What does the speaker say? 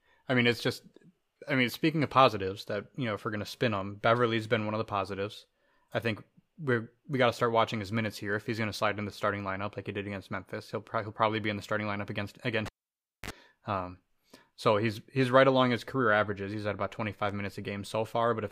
I mean, it's just, I mean, speaking of positives that, you know, if we're going to spin them, Beverley's been one of the positives. I think we we got to start watching his minutes here. If he's going to slide in the starting lineup like he did against Memphis, he'll probably he'll probably be in the starting lineup against again Um, so he's he's right along his career averages. He's at about 25 minutes a game so far, but if